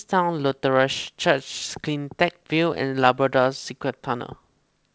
Queenstown Lutheran Church CleanTech View and Labrador Secret Tunnels